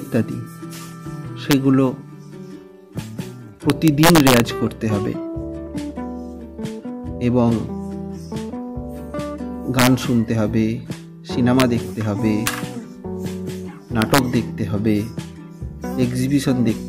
ইত্যাদি সেগুলো প্রতিদিন রেয়াজ করতে হবে এবং গান শুনতে হবে সিনেমা দেখতে হবে নাটক দেখতে হবে এক্সিবিশন দেখতে